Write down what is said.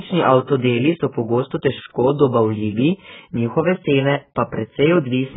avtodeli so pogosto težko dobavljivi, njihove cene pa precej odvisne